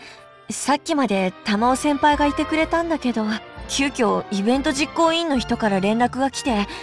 さっきまで玉尾先輩がいてくれたんだけど急遽イベント実行委員の人から連絡が来て